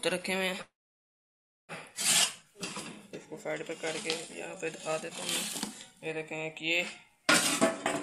रखे हुए हैं इसको साइड पे करके यहाँ पे दिखा देता हूँ मैं ये देखें एक ये